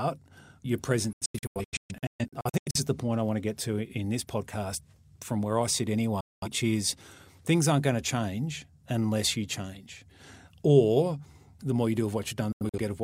your present situation. And I think this is the point I want to get to in this podcast from where I sit anyway, which is things aren't going to change unless you change. Or the more you do of what you've done, the more you'll get of